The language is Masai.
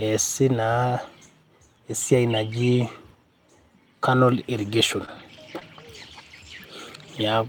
eesi naa esiai naji canal irrigation. Niaku